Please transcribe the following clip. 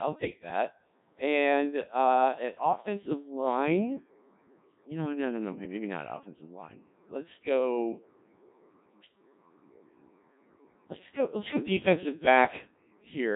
I'll take that. And uh, at offensive line, you know, no, no, no, maybe not offensive line. Let's go. Let's go. Let's go defensive back here